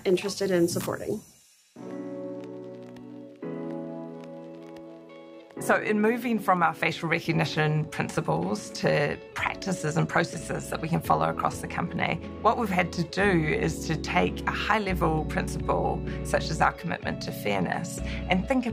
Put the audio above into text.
interested in supporting. So, in moving from our facial recognition principles to practices and processes that we can follow across the company, what we've had to do is to take a high level principle, such as our commitment to fairness, and think